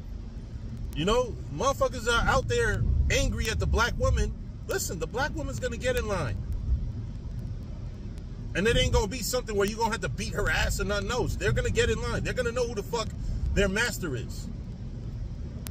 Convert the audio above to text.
You know, motherfuckers are out there angry at the black woman. Listen, the black woman's going to get in line. And it ain't going to be something where you're going to have to beat her ass or nothing else. They're going to get in line. They're going to know who the fuck their master is